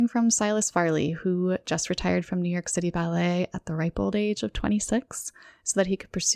from Silas Farley, who just retired from New York City Ballet at the ripe old age of 26, so that he could